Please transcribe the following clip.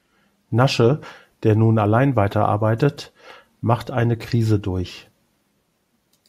Nashe, der nun allein weiter arbeitet, macht eine Krise durch.